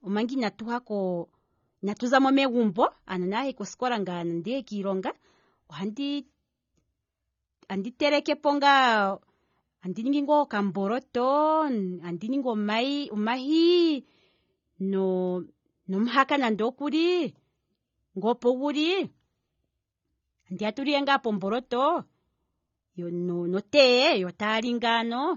manga inatu ha ko, inatu zamo megumbo, aanona ya he kosikola ngaye ndi he kiilonga, ohandi telekepo ngaa, andi ningi ngaa okamboloto, andi ningi omahi nomuhaka nande okuli, nge opo guli andi ya tulile ngaa pomboloto no tea yo taali ngaano